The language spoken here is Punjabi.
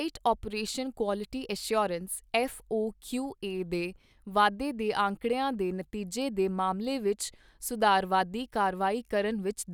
ਆਪ੍ਰੇਸ਼ਨ ਕੁਆਲਟੀ ਐੱਸਯੂਰੇਨਸ ਐਫਓਕਿਉਏ ਦੇ ਵਾਧੇ ਦੇ ਅੰਕੜਿਆਂ ਦੇ ਨਤੀਜੇ ਦੇ ਮਾਮਲੇ ਵਿਚ ਸੁਧਾਰਵਾਦੀ ਕਾਰਵਾਈ ਕਰਨ ਵਿਚ